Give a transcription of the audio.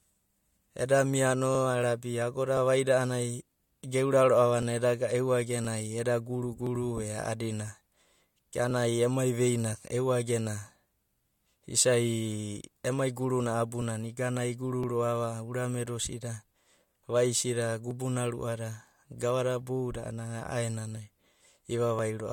Eda miano agoda vaida a'anai geura ro'ava edaga eu agenai eda guruguru e a'adina. Igana ai emai veina eu agena isai emai guruna abunana. Igana iguru ro'a urame da osida, vaisi da gubuna ru'ada, gava ru'ada, gavada boudadai a'ana ai a'aenanai ivavai